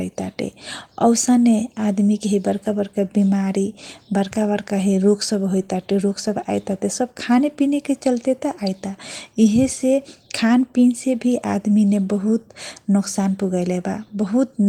पारैताते औसने आदमी के है बरका बरका बेमारी बरका बरका है रोग सब होइताटे रोग सब आइताते सब खाने पिने के चलते त आइता। इहेसे खान पिन से भी आदमी ने बहुत नोकसान पुगैले बा बहुत